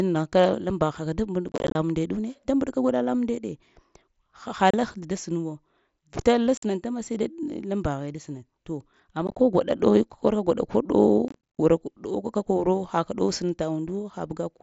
naŋaghaka lambagha haka da mbaɗ gwaɗa lamaŋ nda neɗune da mbaɗ kan gwaɗa lamaŋg nda needɗe haha lhun da suuwo vita las snantama saide lambaghe da snantoo amma ko gwaɗ ɗowe kor gwada kol ɗowee gwaɗo ɗow kakoro haka ɗow snanta uduwo ha bga